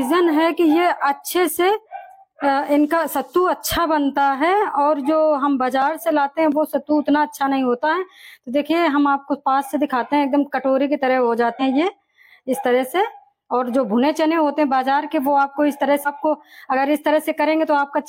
reason है कि ये अच्छे से इनका सत्तू अच्छा बनता है और जो हम बाजार से लाते हैं वो सत्तू उतना अच्छा नहीं होता है तो देखिए हम आपको पास से दिखाते हैं एकदम कटोरी की तरह हो जाते हैं ये इस तरह से और जो भुने चने होते हैं बाजार के वो आपको इस तरह से आपको अगर इस तरह से करेंगे तो आपका